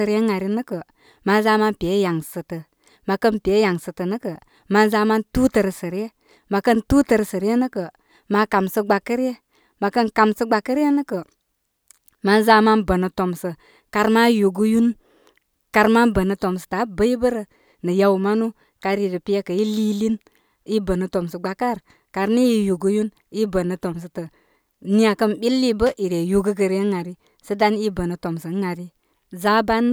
ryer ən ari nə' kə' ma za ma pe yaŋsətā. Mə kən pe yaŋsətə' nə kə', ma za ma tutərə rə sə' ryə. Mə kən tutə rə sə' ryə. Mə kən tutərə sə ryə nə' kə', ma kamsə gbakəryə. Ma kən kamsə gbakə ryə nə' kə, ma za ma bə nə tomsə. kar ma yugəyun. kar ma bənə tomsətə abəybə'bə'rə nə' yaw manu. Kar i re pe kə' i ui lin. i bənə tomsə' gbakə ar kar nə i yugəyun. i bə' nə' tomsətə. Niya kə ɓiliyi bə i re yugəgə ryer ə ari dan i bən ə' tomsə ən ari. za ban